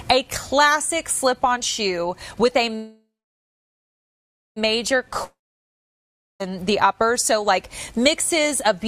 a classic slip-on shoe with a major cool in the upper. So like mixes of